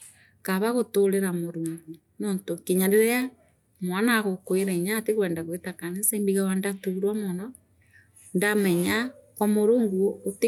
kaba guturira murungu nontu kinya riria mwana agukwira nyaa aatikwenda gwita kanisa imbigagua ndaaturua mondo ndamenya kwa murungu uti